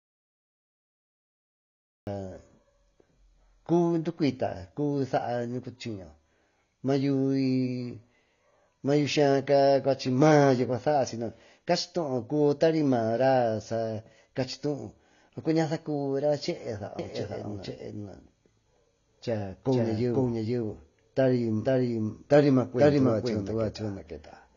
chacuby docuitayo cubi saayo ñúcu chiño macuby yiaca cue mayoó cuasaayo cua saañaara chee saau choo cha coou ñáyebe tary tary ma cuendu naketa.